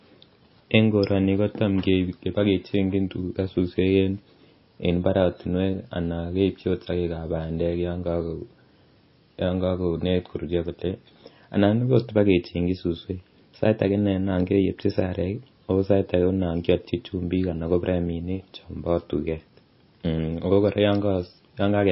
En koroni koroni kotam koba kechengchin tuga suswek en mbarenik anan keib chi sogek ab bandek olon negit koruryo anan kobakechengji suswek sait age koba keepchi sarek anan sait kealchin chumbik anan ko bireminik chombo tuget ako kora olon